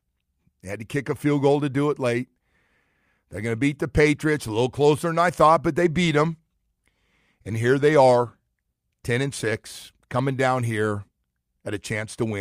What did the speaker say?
They had to kick a field goal to do it late. They're going to beat the Patriots a little closer than I thought, but they beat them. And here they are, ten and six, coming down here at a chance to